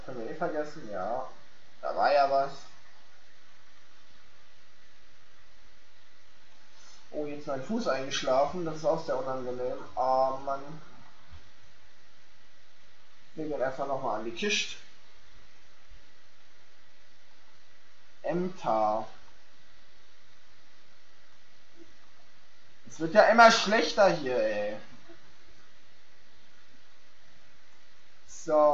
können wir eh vergessen, ja. Da war ja was. Oh, jetzt mein Fuß eingeschlafen, das ist auch sehr unangenehm. Ah, Mann. Wir gehen einfach nochmal an die Kiste. Ämter. Es wird ja immer schlechter hier, ey. So.